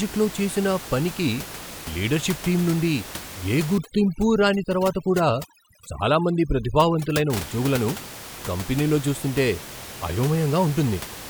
ప్రాజెక్ట్లో చేసిన పనికి లీడర్షిప్ టీం నుండి ఏ గుర్తింపూ రాని తర్వాత కూడా చాలా మంది ప్రతిభావంతులైన ఉద్యోగులను కంపెనీలో చూస్తుంటే అయోమయంగా ఉంటుంది.